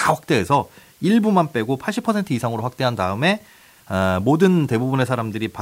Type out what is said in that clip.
다 확대해서 일부만 빼고 80% 이상으로 확대한 다음에 어, 모든 대부분의 사람들이 받을